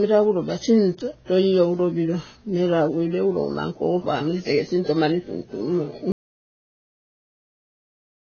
meragu lopa into loi iouropiro, meraguilo egu logonma nko ogo family tege into mani tuntu guina